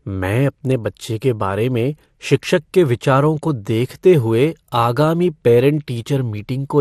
मैं अपने बच्चे के बारे में शिक्षक के विचारों को देखते हुए आगामी पेरेंट टीचर मीटिंग को